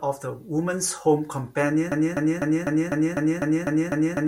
of the "Woman's Home Companion"